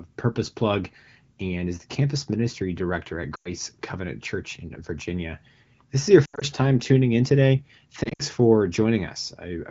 of Purpose Plug and is the campus ministry director at Grace Covenant Church in Virginia. This is your first time tuning in today. Thanks for joining us. I